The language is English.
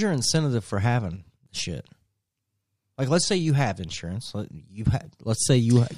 your incentive for having shit? Like, let's say you have insurance. Let, you ha- let's say you